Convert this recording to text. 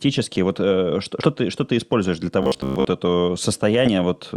кинестетические? Вот что, ты, что ты используешь для того, чтобы вот это состояние вот